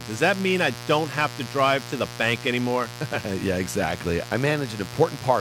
Does that mean I don't have to drive to the bank anymore? yeah, exactly. I manage an important part